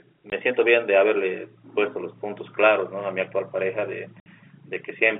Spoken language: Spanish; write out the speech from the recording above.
me siento bien de haberle puesto los puntos claros, ¿no? A mi actual pareja, de, de que